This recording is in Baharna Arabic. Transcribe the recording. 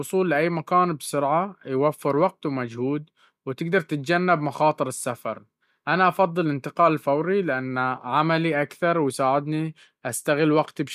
الوصول لأي مكان بسرعة، يوفر وقت وجهد، وتقدر تتجنب مخاطر السفر. أنا أفضل الانتقال الفوري، لأنه عملي أكثر ويساعدني أستغل وقتي